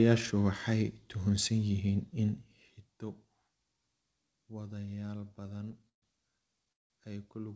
waxay tuhunsan yihiin in hiddo-wadayaal badan ay ku lug